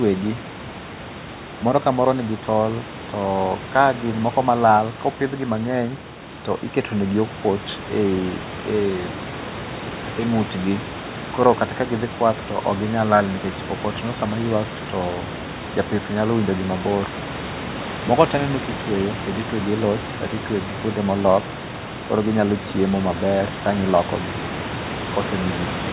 itwegi. Moro ka moro nigi tol to ka gin moko malal kopidhgi to iketonegi okot eng'utgi. Koro kata ka gidhi kwath to ok gi nya lal nikech oktono sama yuak to japith nyalo winjo gi gi mabor. Moko to aneno ka itweyo kendo itwe gi e loch kata itwe gi kwonde moloth koro ginyalo chiemo maber to ang' ilokogi kosemigi pi.